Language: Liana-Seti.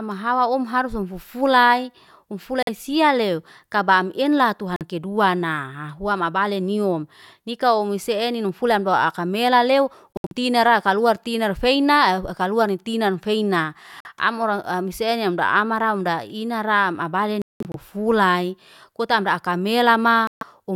Am hawa om harus rumfufulai. Umfufulai sialeoo kabam enla tuhan kedua na. Huam abale nyium, nika o um se enino hum fula omdakamelaleo, um tinara. Kaluar tinar feina, kaluar ni tinan feina. Am orang am senina am da amara am da inaram am abaenum fufulai. Kota am da aka melama um